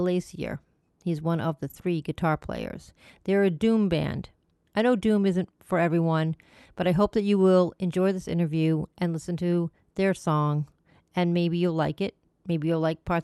Glacier. He's one of the three guitar players. They're a Doom band. I know Doom isn't for everyone, but I hope that you will enjoy this interview and listen to their song, and maybe you'll like it. Maybe you'll like parts